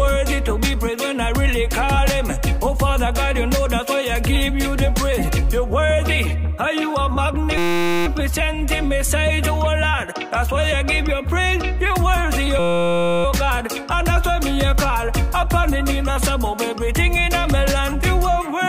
worthy to be praised when I really call him. Oh Father God, you know that's why I give you the praise worthy. Are you are magnificent in me sight, oh Lord? That's why I give you praise. You're worthy, oh God. And that's why me a call. Upon the need of some of everything in